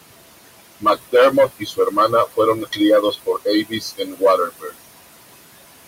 McDermott y su hermana fueron criados por Avis en Waterbury.